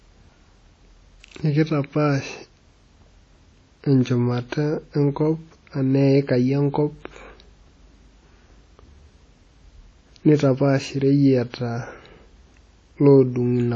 Ekitapaash enchumata enkop enaa eikai enkop, nitapaash ireyieta lodung'